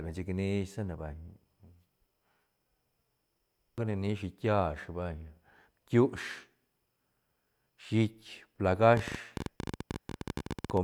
beñ chic nish sa ne vay la gal ni- ni shiit kiash vay bkiush, shiit, blajash